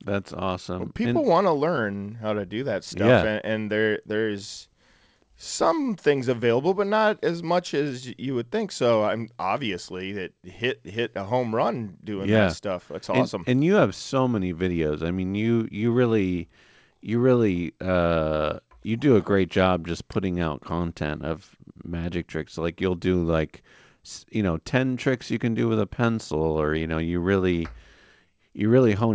That's awesome. Well, people and... want to learn how to do that stuff yeah. and, and there there's some things available, but not as much as you would think. So I'm obviously that hit hit a home run doing yeah. that stuff. That's awesome. And, and, you have so many videos. I mean, you you really you really uh, you do a great job just putting out content of magic tricks. Like you'll do like you know 10 tricks you can do with a pencil or you know you really you really hone